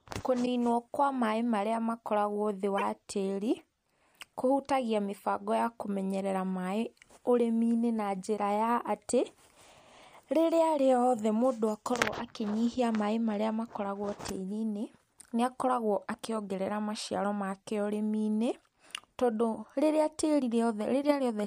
Kũninwo kwa maĩ marĩa makoragwo thĩ wa tĩĩri, kũhutagia mĩbango ya kũmenyerera maĩ ũrĩmi-inĩ na njĩra ya atĩ, rĩrĩa riothe mũndũ akorwo akĩnyihia maĩ marĩa makoragwo tĩĩri-inĩ nĩakoragwo akĩongerera maciaro make ũrĩmi-inĩ, tondũ rĩrĩa rĩothe